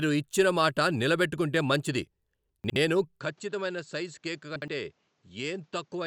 ఇచ్చిన మాట నిలబెట్టుకుంటే మంచిది. నేను ఖచ్చితమైన సైజు కేక్ కంటే ఏం తక్కువ